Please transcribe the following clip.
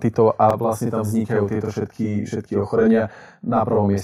kvantitou a vlastne tam vznikajú tieto všetky, všetky ochorenia. Na prvom mieste